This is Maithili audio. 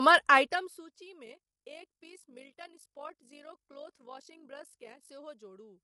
हमर आइटम सूचीमे एक piece Milton Spotzero cloth washing brush केँ सेहो जोडू।